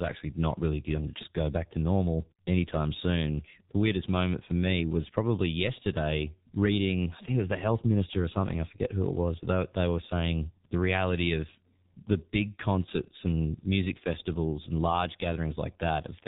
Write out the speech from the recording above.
actually not really going to just go back to normal anytime soon. The weirdest moment for me was probably yesterday reading, I think it was the health minister or something, I forget who it was, but they, they were saying the reality of the big concerts and music festivals and large gatherings like that of